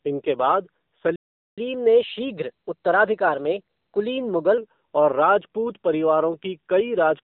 इनके बाद, सलीम ने शीघ्र उत्तराधिकार में, कुलीन मुगल और राजपूत परिवारों की कई